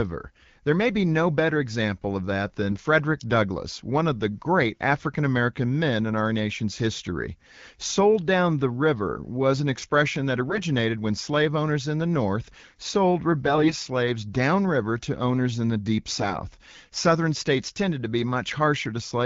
river. There may be no better example of that than Frederick Douglass, one of the great African American men in our nation's history. Sold down the river was an expression that originated when slave owners in the North sold rebellious slaves downriver to owners in the Deep South. Southern states tended to be much harsher to slaves